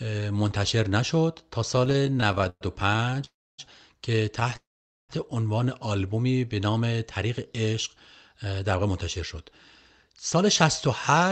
منتشر نشد تا سال 95 که تحت عنوان آلبومی به نام طریق عشق در واقع منتشر شد سال 68